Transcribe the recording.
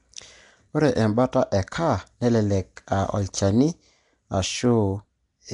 Ore ebata e CAH nelelek a olchani ashu